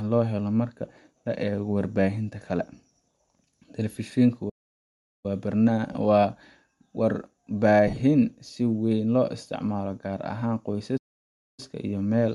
loo helo marka loo eego warbaahinta kale. Telefishinku waa warbaahin si weyn loo isticmaalo gaar ahaan qoysaska iyo meel